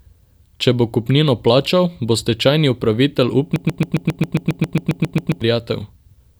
Če bo kupnino plačal, bo stečajni upravitelj upnikom terjatev.